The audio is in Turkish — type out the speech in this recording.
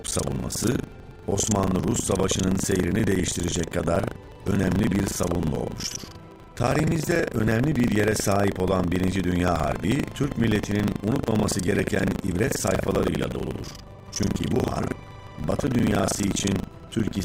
savunması, Osmanlı-Rus Savaşı'nın seyrini değiştirecek kadar önemli bir savunma olmuştur. Tarihimizde önemli bir yere sahip olan Birinci Dünya Harbi, Türk milletinin unutmaması gereken ibret sayfalarıyla doludur. Çünkü bu harp, Batı dünyası için Türkistan